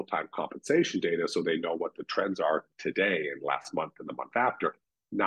real-time compensation data so they know what the trends are today and last month and the month after,